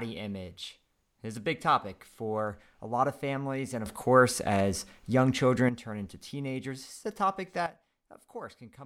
image. It's a big topic for a lot of families, and of course, as young children turn into teenagers, it's a topic that, of course, can come